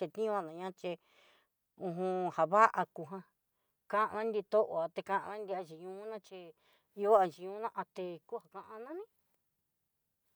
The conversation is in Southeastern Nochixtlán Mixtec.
che ti janaña xhí hu j java'a akujan, kanda ni toté kanda xhi xhiniona xhi iho nga xhinioña até kananí